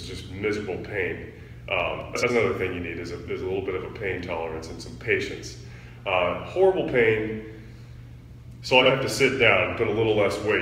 just miserable pain. Um, that's another thing you need is a, is a little bit of a pain tolerance and some patience. Uh, horrible pain, so I'd have to sit down and put a little less weight